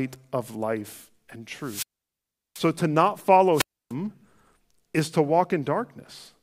of life and to not follow him is to walk in darkness.